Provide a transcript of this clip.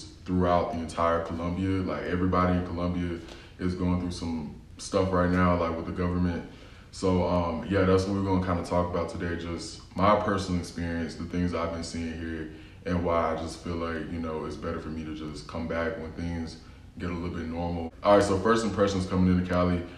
throughout the entire Colombia. Like everybody in Colombia is going through some stuff right now, like with the government. So um, yeah, that's what we're gonna kind of talk about today. Just my personal experience, the things I've been seeing here, and why I just feel like you know it's better for me to just come back when things get a little bit normal. All right, so first impressions coming into Cali.